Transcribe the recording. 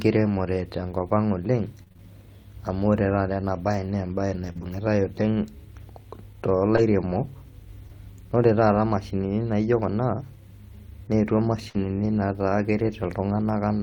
enkiremore tenkop ang' oleng' amu ore taata enabaye naa embaye naibungitai oleng' toolairemok ore taata imashini na ijo kuna neetuo imashinini nataa keret iltung'anak enaa